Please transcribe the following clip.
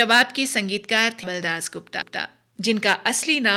जवाब के संगीतकार कमल दास गुप्ता जिनका असली